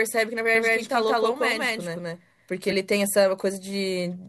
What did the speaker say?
percebe que, na verdade, quem tá louco é o médico, né? Porque ele tem essa coisa de,